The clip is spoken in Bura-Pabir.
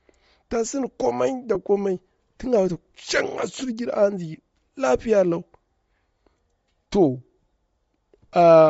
ta sin ko mai da komai, tin ga wuti shanga sur giri a nzi lapiya lau, to aa